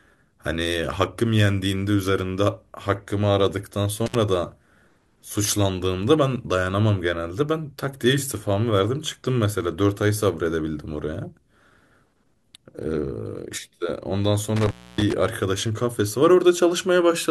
hani hakkım yendiğinde üzerinde hakkımı aradıktan sonra da suçlandığımda ben dayanamam genelde. Ben tak diye istifamı verdim çıktım mesela 4 ay sabredebildim oraya. Ee, işte ondan sonra arkadaşın kafesi var orada çalışmaya başladım